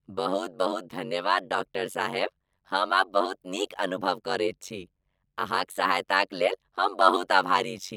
बहुत बहुत धन्यवाद, डॉक्टर साहेब! हम आब बहुत नीक अनुभव करैत छी। अहाँक सहायताक लेल हम बहुत आभारी छी।